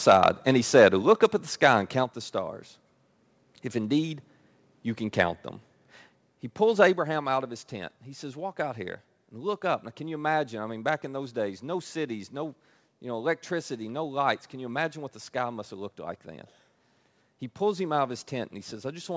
outside and he said, Look up at the sky and count the stars, if indeed you can count them. He pulls Abraham out of his tent. He says, Walk out here and look up. Now, can you imagine? I mean, back in those days, no cities, no you know, electricity, no lights. Can you imagine what the sky must have looked like then? He pulls him out of his tent and he says, I just